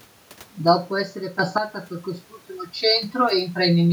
Dopo essere passata per quest'ultimo centro, entra in